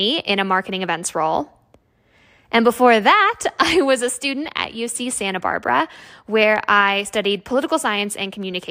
in a marketing events role. And before that, I was a student at UC Santa Barbara, where I studied political science and